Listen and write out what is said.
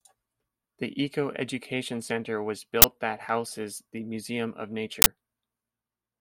The Eco Education Center was built that houses the Museum of Nature.